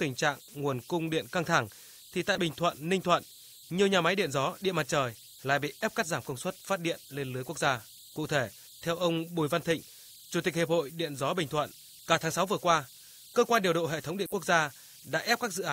tình trạng nguồn cung điện căng thẳng thì tại Bình Thuận, Ninh Thuận, nhiều nhà máy điện gió, điện mặt trời lại bị ép cắt giảm công suất phát điện lên lưới quốc gia. Cụ thể, theo ông Bùi Văn Thịnh, Chủ tịch Hiệp hội Điện gió Bình Thuận, cả tháng 6 vừa qua, cơ quan điều độ hệ thống điện quốc gia đã ép các dự án